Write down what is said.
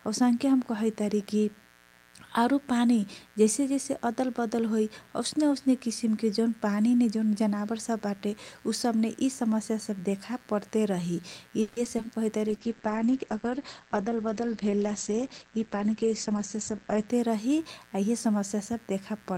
औसंके हम कहैतारीकी आरुपानि जैसे जैसे अदलबदल होइ आउसने आउसने किसिमके जवन पानीने जनावर सबबाते उसबने इ सब समस्या सब देखा पर्ते रही । रहेसे हम कहैतारी कि पनि अगर अदल बदल होयला से इपानीके समस्या सब अयते रही आ इहे समस्या सब देखा